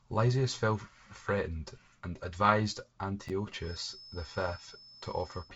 Lysias felt threatened, and advised Antiochus the Fifth to offer